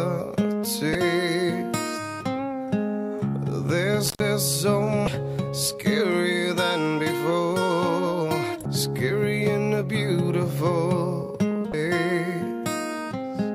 the taste. This is so scarier than before, scary in a beautiful place.